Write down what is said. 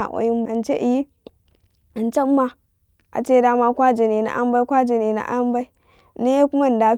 kwayin ance iyi, ance umma ace dama kwa janena mayan bai, kwa janena ayam bai kwa Jananena ayan bai inaye kuma in dafi